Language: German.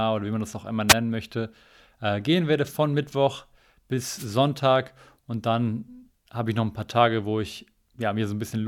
oder wie man das auch immer nennen möchte, äh, gehen werde von Mittwoch bis Sonntag. Und dann habe ich noch ein paar Tage, wo ich ja, mir so ein bisschen